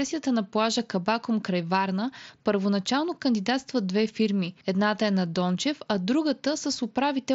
на плажа Кабаком край Варна първоначално кандидатстват две фирми. Едната е на Дончев, а другата с управител